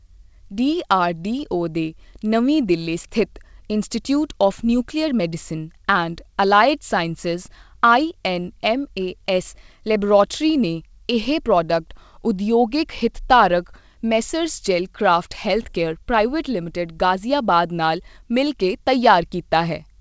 DRDO ਦੇ ਨਵੀਂ ਦਿੱਲੀ ਸਥਿਤ institute of nuclear medicine and allied sciences INMAS laboratory ਨੇ ਇਹ ਪ੍ਰੋਡਕਟ ਉਦਯੋਗਿਕ ਹਿਤਧਾਰਕ messrs gel craft healthcare private limited Ghaziabad ਨਾਲ ਮਿਲ ਕੇ ਤਿਆਰ ਕੀਤਾ ਹੈ।